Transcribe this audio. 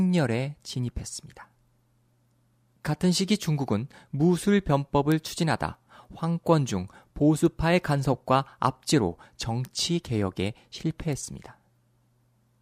행렬에 진입했습니다. 같은 시기 중국은 무술 변법을 추진하다 황권 중 보수파의 간섭과 압제로 정치 개혁에 실패했습니다.